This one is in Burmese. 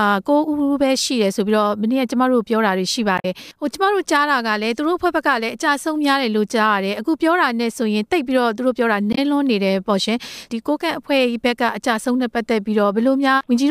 ၉ ဦးပဲရှိတယ်ဆိုပြီးတော့ မနေ့က ကျမတို့ကို ပြောတာတွေရှိပယ်၊ ကျမတို့ကြားတာကလည်း သူတို့အဖွဲ့ဘက်က လည်း အကျအဆုံးများတယ်လို့ကြားရတယ်၊ အခုပြောတာနဲ့ဆိုရင် သိပ်ပြီးတော့ သူတို့ပြောတာ န်းလွန်းနေ တယ်ပေါ့ရှင်၊ ဒီကိုးကန့်အဖွဲ့ဘက်က အကျအဆုံးနဲ့ပတ်သက်ပြီးတော့ ဘယ်လိုများဝန်ကြီး